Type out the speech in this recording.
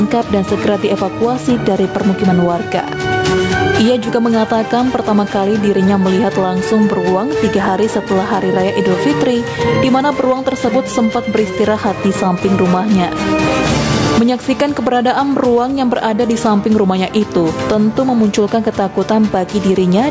ditangkap dan segera dievakuasi dari permukiman warga. Ia juga mengatakan pertama kali dirinya melihat langsung beruang tiga hari setelah Hari Raya Idul Fitri, di mana beruang tersebut sempat beristirahat di samping rumahnya. Menyaksikan keberadaan beruang yang berada di samping rumahnya itu tentu memunculkan ketakutan bagi dirinya